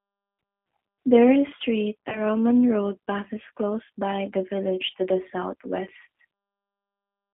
Dere Street, a Roman road passes close by the village to the southwest.